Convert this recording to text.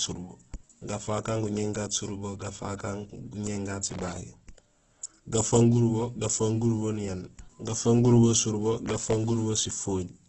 surubo, gafaak aan guñéén gaat sifojiir, gafaak aan guñéén gaat sibagiir, gafang gurubo, gafang gurubo niyanuur, gafang gurubo surubo, gafang gurubo sifojiir,